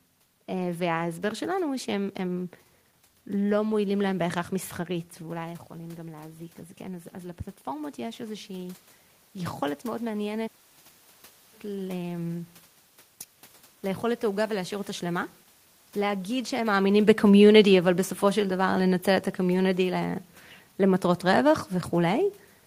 אה, וההסבר שלנו הוא שהם לא מועילים להם בהכרח מסחרית, ואולי יכולים גם להזיק. אז כן, אז, אז לפלטפורמות יש איזושהי יכולת מאוד מעניינת ל... לאכול את העוגה ולהשאיר אותה שלמה. להגיד שהם מאמינים בקומיוניטי, אבל בסופו של דבר לנצל את הקומיוניטי למטרות רווח וכולי.